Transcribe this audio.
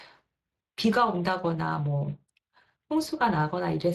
비가 온다거나 뭐 홍수가 나거나 이랬을